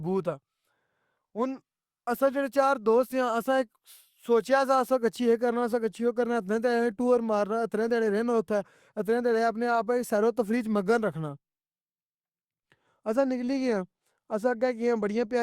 مضبوط آ۔ ہن آساں جیڑے چار دوست زیاں اسساں سوچیا سا کہ اسساں گچھی اے کرنا او کرنا، اتنے تھیڑے ٹور مارنا اتنے تھیڑے رہنا اتھے، اتنے تھڑے اپ کی وی سیروتفریح مگن رکھنا۔ اسساں نکلی گیاں۔ اسساں کے کیا اسساں بڑی